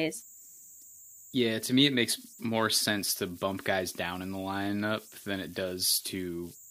ways. Yeah, to me, it makes more sense to bump guys down in the lineup than it does to